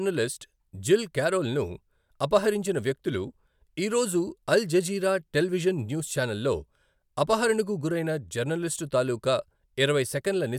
journalist Jill కారోల్ను అపహరించిన వ్యక్తులు, ఈ రోజు అల్ జజీరా టెలివిజన్ న్యూస్ ఛానెల్లో అపహరణకు గురైన జర్నలిస్టు తాలూకా ఇరవై సెకన్ల